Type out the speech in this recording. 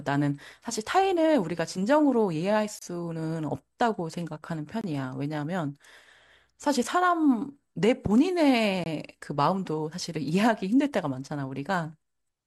나는 사실 타인을 우리가 진정으로 이해할 수는 없다고 생각하는 편이야. 왜냐하면 사실 사람, 내 본인의 그 마음도 사실은 이해하기 힘들 때가 많잖아, 우리가.